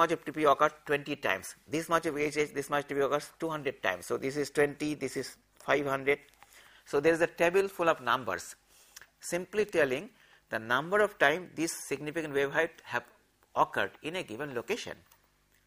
much of TP occurs 20 times, this much of HS, this much TP occurs 200 times. So, this is 20, this is 500. So, there is a table full of numbers simply telling the number of times this significant wave height have occurred in a given location.